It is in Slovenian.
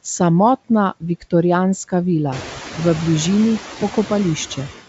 Samotna viktorijanska vila, v bližini pokopališče.